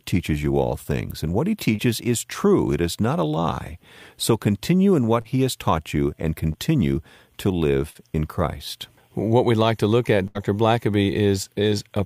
teaches you all things, and what He teaches is true, it is not a lie. So continue in what He has taught you, and continue to live in Christ what we'd like to look at, Dr. Blackaby, is is a